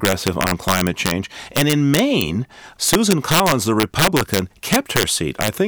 aggressive on climate change. And in Maine, Susan Collins, the Republican, kept her seat, I think,